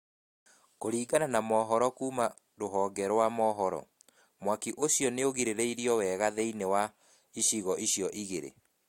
Kũringana na mohoro kuuma rũhonge rwa mohoro, mwaki ũcio nĩũgirĩrĩrio wega thĩinĩ wa icigo icio igĩrĩ.